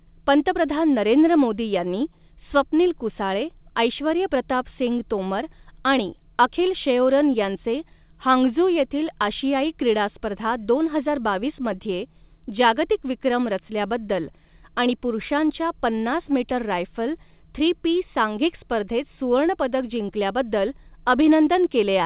पंतप्रधान नरेंद्र मोदी यांनी स्वप्नील कुसाळे, ऐश्वर्य प्रताप सिंग तोमर आणि अखिल शेओरन यांचे हांगझू येथील आशियाई क्रीडास्पर्धा दोन हजार बावीस मध्ये जागतिक विक्रम रचल्याबद्दल आणि पुरुषांच्या पन्नास मीटर रायफल थ्री पी सांघिक स्पर्धेत सुवर्णपदक जिंकल्याबद्दल अभिनंदन केले